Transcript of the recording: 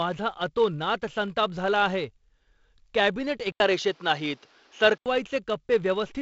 माझा अतोनात संताप झाला आहे. कॅबिनेट एका रेषेत नाहीत, सरकवायचे कप्पे व्यवस्थित